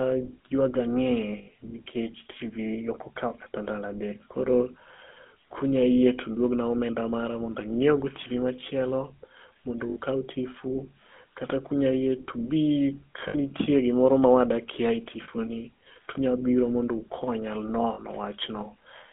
ayuag ang'e nikech TV ok okaw kata ndalo adek. Koro kunya yie tuduogna omenda mara mondo ang'iew go TV machielo machielo mondo ukaw Tifu. Kata kunya yie tubi kanitie gimoro ma wad akia e tifu ni tunyabiro mondo ukanya nono wach ni